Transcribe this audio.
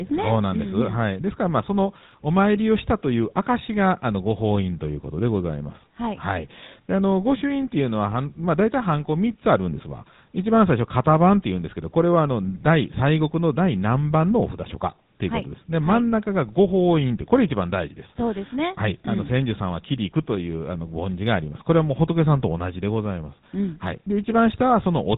ですね。はい、そうなんです。うんはい。ですからまあそのお参りをしたという証があの御法印ということでございます。はい。はい。であの御朱印っていうのははんまあ大体ハンコ三つあるんですわ。一番最初型番って言うんですけど、これはあの第西国の第何番のお札書か。っていうことです。で真ん中が五法院ってこれ一番大事です。そうですね。はい。あの千住さんは切り行くというあの梵字があります。これはもう仏さんと同じでございます。はい。で一番下はそのお